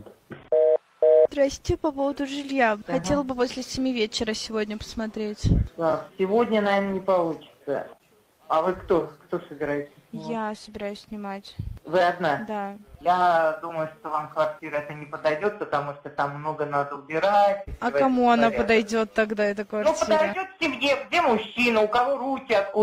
Здрасте, по поводу жилья. Ага. Хотела бы после семи вечера сегодня посмотреть. Так, сегодня, наверное, не получится. А вы кто? Кто собираетесь? Я собираюсь снимать. Вы одна? Да. Я думаю, что вам квартира это не подойдет, потому что там много надо убирать. А кому она подойдет тогда, эта ну, квартира? Ну, подойдет семье, где мужчина, у кого руки откуда